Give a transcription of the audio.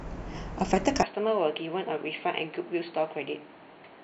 affected customers were given a refund and goodwill store credit